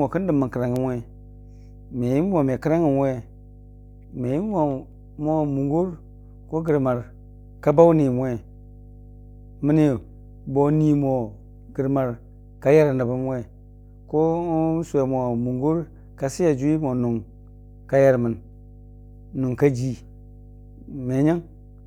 mo kən dəmmən kərangngəng we, me yəmbə mo me kərangngəni we, me yəmbə mo mungor gərmar ka baʊ niyəmwe mənibo n'nimo gər mar ka yər rə nəbəmwe n'sʊwe mo mungor si a jʊwi mo nʊng ka yarmən mo nʊng ka jii me nyong